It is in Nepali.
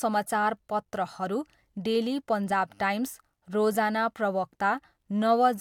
समाचारपत्रहरू डेली पन्जाब टाइम्स, रोजाना प्रवक्ता, नव